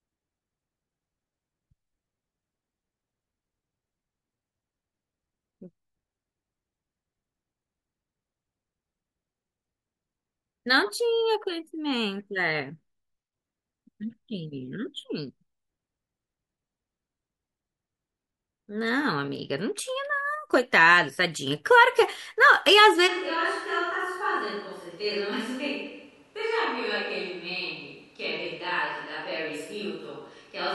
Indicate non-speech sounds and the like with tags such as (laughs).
Não tinha conhecimento, é. Não tinha, não tinha. Não, amiga, não tinha, não. Coitada, tadinha. Claro que. Não, e às vezes eu acho que ela tá se fazendo com certeza, (laughs) mas aí. Você já viu aquele meme que é verdade da Paris Hilton? Que ela